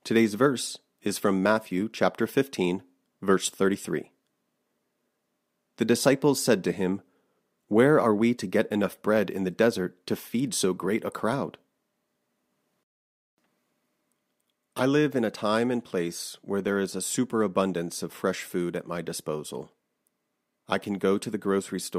Today's verse is from Matthew chapter 15, verse 33. The disciples said to him, Where are we to get enough bread in the desert to feed so great a crowd? I live in a time and place where there is a superabundance of fresh food at my disposal. I can go to the grocery